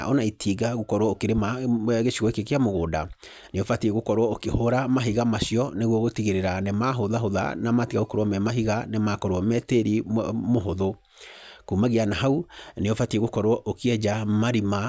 ona itinga gũkorwo ũkĩrĩma gĩcigo gĩkĩ kĩa mũgũnda, nĩũbatiĩ gũkorwo ũkĩhũra mahiga macio nĩguo gũtigĩrĩra nĩ mahũthahũtha na matiga gũkorwo me mahiga nĩmakorwo me tĩĩri mũhũthũ. Kumagia na hau, nĩ ũbatiĩ gũkorwo ũkĩenja marima